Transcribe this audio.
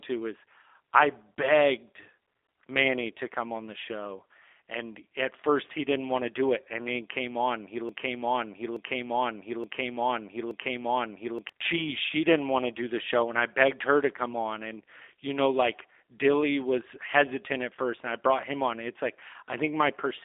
to is I begged Manny to come on the show. And at first, he didn't want to do it. And then he came on, he loved geez, she didn't want to do the show. And I begged her to come on. And, you know, like, Dilly was hesitant at first. And I brought him on. It's like, I think my